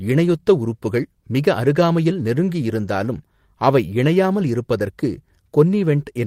இணையொத்த உறுப்புகள் மிக அருகாமையில் நெருங்கி இருந்தாலும் அவை இணையாமல் இருப்பதற்கு கொன்னிவென்ட்